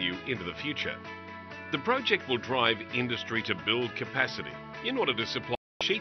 into the future. The project will drive industry to build capacity in order to supply sheep